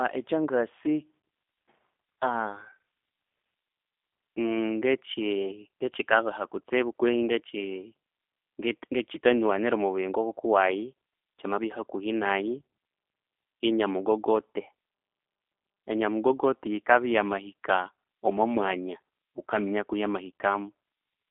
ekya ngasi ngeki ngeki kabeha kutsibu kwehi nge kita nyiwanire omwa buyingu bwayi kya mabya hakuhi nayi, ye nya mugogoti. Enya mugogoti yikabya yamahika omwa mwanya, ghukaminya kwa ya mahikamo